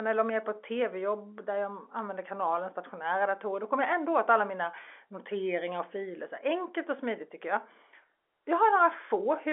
eller om jag är på ett tv-jobb där jag använder kanalen stationära datorer. Då kommer jag ändå åt alla mina noteringar och filer. Så enkelt och smidigt tycker jag. Jag har några få